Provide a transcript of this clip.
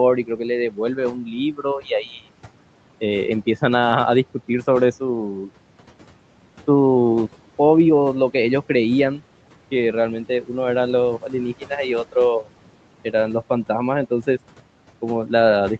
y creo que le devuelve un libro y ahí eh, empiezan a, a discutir sobre su sus hobbies o lo que ellos creían que realmente uno eran los alienígenas y otro eran los fantasmas. Entonces, como la